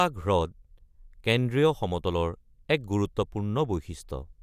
হ্ৰদ কেন্দ্ৰীয় সমতলৰ এক গুৰুত্বপূৰ্ণ বৈশিষ্ট্য।